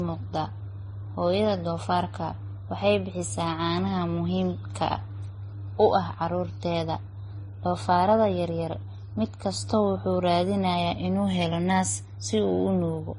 muqda hiyada donfarka waxe bixisa canaha muhiim u ah carurteda dofaraada yar yar mid kasto wuxu rawa in u helo nas si u unugu